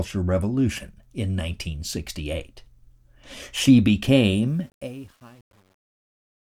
revolution in 1968. She became a high powered